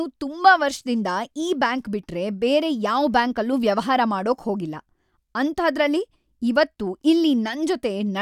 ತುಂಬಾ ವರ್ಷದಿಂದ ಈ ಬ್ಯಾಂಕ್‌ ಬಿಟ್ರೆ ಬೇರೆ ಯಾವ್‌ ಬ್ಯಾಂಕಲ್ಲೂ ವ್ಯವಹಾರ ಮಾಡೋಕ್ ಹೋಗಿಲ್ಲ.. ಅಂಥಾದ್ರಲ್ಲಿ ಇವತ್ತು ಇಲ್ಲಿ ನನ್ಜೊತೆ